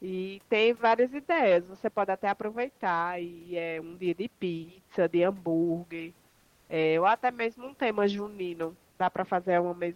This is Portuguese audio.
E tem várias ideias. Você pode até aproveitar e é um dia de pizza, de hambúrguer, é, ou até mesmo um tema junino. Dá para fazer uma mesa